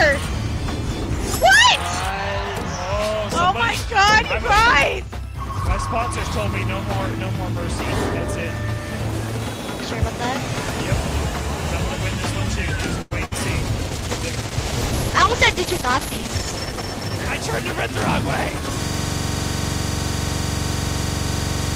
What? sponsors told me no more, no more mercy. That's it. You sure about that? Yep. I'm gonna win this one too. Just wait and see. I almost said, did you not see? I turned the red the wrong way.